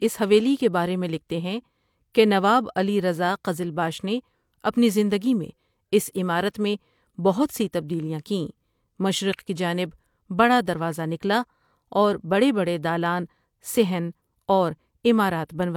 اس حویلی کے بارے میں لکھتے ہیں کہ نواب علی رضا قزلباش نے اپنی زندگی میں اس عمارت میں بہت سی تبدیلیاں کیں مشرق کی جانب بڑا دروازہ نکلا اور بڑے بڑے دالان، صحن اور عمارات بنوائی۔